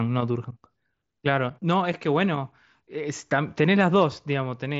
no Durhan. Claro, no, es que bueno, es tam- tenés las dos, digamos, tenés